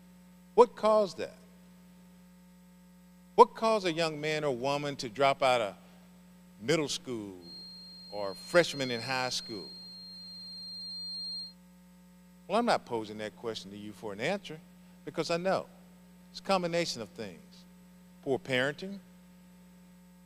What caused that? What caused a young man or woman to drop out of middle school or freshman in high school? Well, I'm not posing that question to you for an answer because I know it's a combination of things poor parenting,